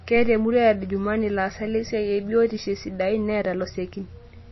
Ketaa e murua e Adjumani laasak lesia ebiotisho sidain neeta losekin